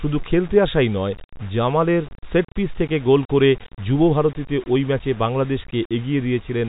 শুধু খেলতে আসাই নয়, জামালের সেটপিস থেকে গোল করে যুবভারতীতে ওই ম্যাচে বাংলাদেশকে এগিয়ে দিয়েছিলেন